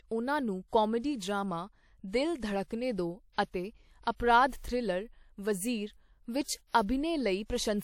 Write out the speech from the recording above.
ਉਹਨਾਂ ਨੂੰ comedy drama 'Dil Dhadakne Do' ਅਤੇ ਅਪਰਾਧ ਥ੍ਰਿਲਰ 'ਵਜ਼ੀਰ' ਵਿੱਚ ਅਭਿਨੈ ਲਈ ਪ੍ਰਸ਼ੰਸਾ